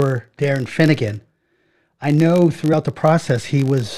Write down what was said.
brewer Darren Finnegan, I know throughout the process he was,